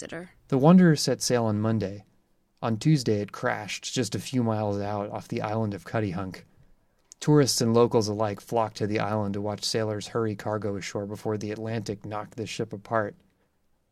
visitor. The Wanderer set sail on Monday, on Tuesday, it crashed just a few miles out off the island of Cuttyhunk. Tourists and locals alike flocked to the island to watch sailors hurry cargo ashore before the Atlantic knocked the ship apart.